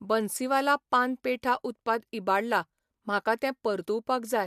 बन्सीवाला पान पेठा उत्पाद इबाडला, म्हाका तें परतुवपाक जाय.